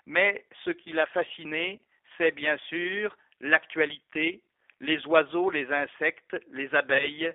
Mais ce qui l'a fasciné, c'est bien sûr l'actualité, les oiseaux, les insectes, les abeilles,